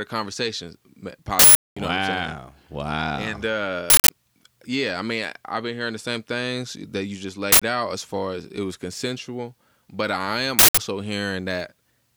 a conversation possibly. You know wow. what I'm saying? Wow. And uh, yeah, I mean, I've been hearing the same things that you just laid out as far as it was consensual, but I am also hearing that